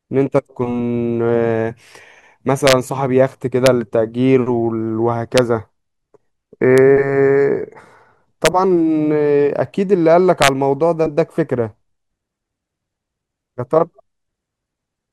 ان انت تكون آه، مثلا صاحب يخت كده للتأجير وال- وهكذا إيه، طبعا إيه، اكيد اللي قالك على الموضوع ده اداك فكرة قطر